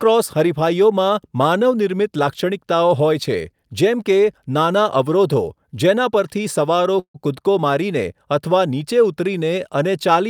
હરિફાઇઓમાં માનવ નિર્મિત લાક્ષણિકતાઓ હોય છે જેમ કે નાના અવરોધો જેના પરથી સવારો કૂદકો મારીને અથવા નીચે ઉતરીને અને ચાલીને